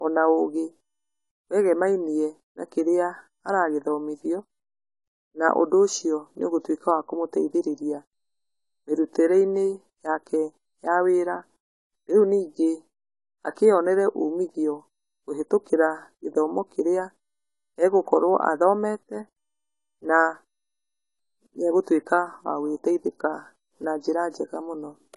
ona ũgĩ wegemainie na kĩrĩa aragĩthomithio, na ũndũ ũcio nĩũgũtuĩka wa kũmũteithĩrĩria mĩrutĩre-inĩ yake ya wĩra, rĩu ningĩ akĩyonere umitho kũhĩtũkĩra gĩthomo kĩrĩa egũkorwo athomete, na nĩegũtuĩka wa gũgĩteithĩka na njĩra njega mũno.